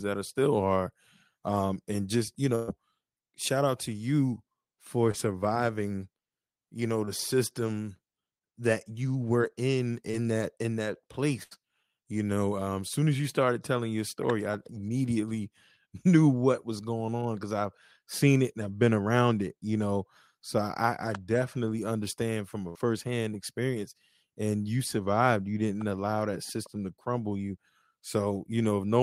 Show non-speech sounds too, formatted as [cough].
that are still hard. Um, and just, you know, shout out to you for surviving, you know, the system that you were in in that in that place you know, um, soon as you started telling your story, I immediately [laughs] knew what was going on because I've seen it and I've been around it, you know. So I, I definitely understand from a firsthand experience. And you survived. You didn't allow that system to crumble you. So, you know, if no